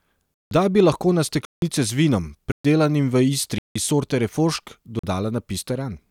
Da bi lahko na steklenice z vinom, pridelanim v Istri iz sorte refošk, dodala napis teran.